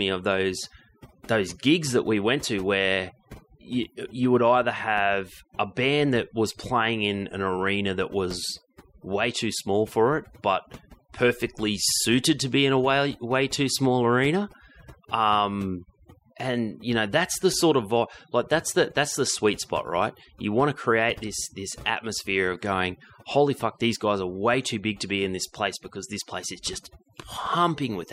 me of those those gigs that we went to where you, you would either have a band that was playing in an arena that was way too small for it, but perfectly suited to be in a way way too small arena. Um, and you know that's the sort of like that's the that's the sweet spot, right? You want to create this this atmosphere of going, holy fuck, these guys are way too big to be in this place because this place is just pumping with